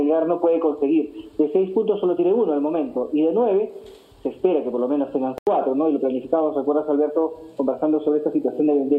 Melgar no puede conseguir. De seis puntos solo tiene uno al momento, y de nueve se espera que por lo menos tengan cuatro, ¿no? Y lo planificamos, ¿recuerdas, Alberto, conversando sobre esta situación de,